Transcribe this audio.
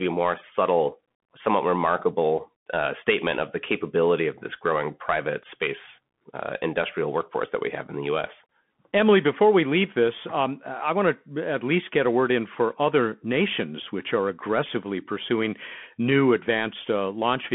more subtle, somewhat remarkable uh, statement of the capability of this growing private space uh, industrial workforce that we have in the U.S. Emily, before we leave this, um, I want to at least get a word in for other nations which are aggressively pursuing new advanced uh, launch